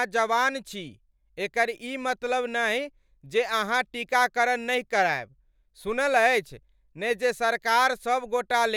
जवान छी एकर ई मतलब नहि जे अहाँ टीकाकरण नहि करायब। सुनल अछि ने जे सरकार सभ गोटालेल